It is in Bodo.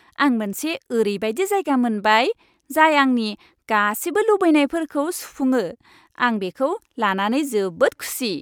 आं मोनसे ओरैबादि जायगा मोनबाय जाय आंनि गासिबो लुबैनायफोरखौ सुफुङो, आं बेखौ लानानै जोबोद खुसि।